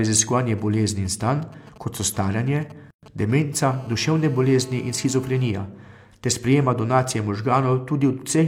raziskovanje bolezni in stanj, kot so staranje, demenca, duševne bolezni in shizofrenija, ter sprejema donacije možganov tudi od vseh